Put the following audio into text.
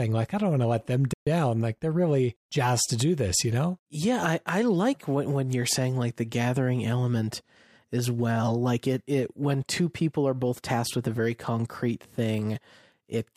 Like, I don't want to let them down. Like, they're really jazzed to do this, you know? Yeah, I, I like when, when you're saying like the gathering element as well. Like, it, it, when two people are both tasked with a very concrete thing, it